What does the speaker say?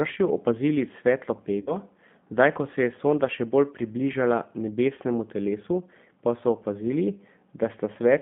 opazili svetlo pego, zdaj ko se je sonda še bolj približala nebesnemu telesu, pa so opazili, da sta svetli